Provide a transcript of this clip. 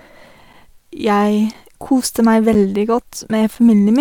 Jeg koste meg veldig godt med familien